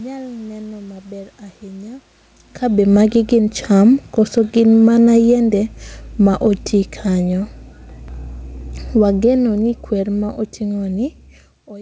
neno maber ahinya kabe magi gin cham koso gin mana yiende ma oti kanyo. Wageno ni kwer ma oting'oni